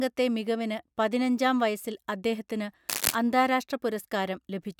രംഗത്തെ മികവിന് പതിനഞ്ചാം വയസ്സിൽ അദ്ദേഹത്തിന് അന്താരാഷ്ട്ര പുരസ്കാരം ലഭിച്ചു